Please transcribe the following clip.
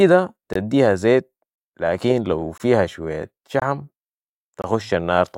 كدة تتديها زيت لكن لو فيها شوية شحم تخش النار